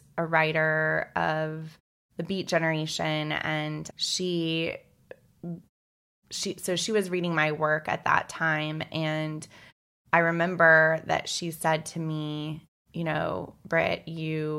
a writer of the Beat Generation, and she she so she was reading my work at that time, and I remember that she said to me, you know, Britt, you